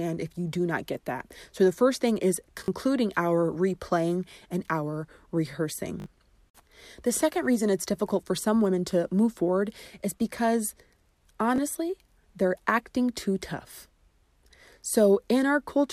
stand if you do not get that so the first thing is concluding our replaying and our rehearsing the second reason it's difficult for some women to move forward is because honestly they're acting too tough so in our culture